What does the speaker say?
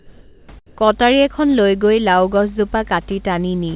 কটাৰী এখন লৈ গৈ লাওগছজোপা কাটি টানি নি